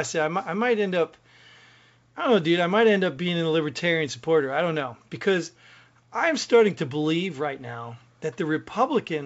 I say I might end up. I don't know, dude. I might end up being a libertarian supporter. I don't know because I'm starting to believe right now that the Republicans